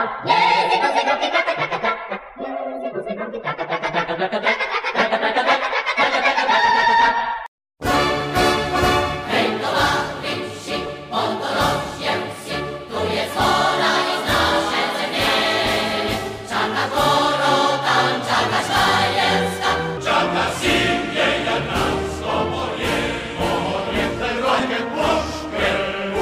Nie zimotywowa, traka, traka, traka, traka, Nie zimotywowa, traka, traka, traka, traka, traka,